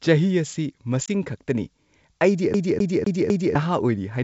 ꯆꯍꯤ ꯑꯁꯤ ꯃꯁꯤꯡ ꯈꯛꯇꯅꯤ꯫ ꯑꯩꯗꯤ ꯅꯍꯥ ꯑꯣꯏꯔꯤ